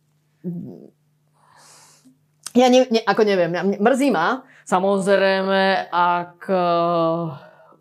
ja ne, ne, ako neviem, mrzí ma samozrejme, ak eh,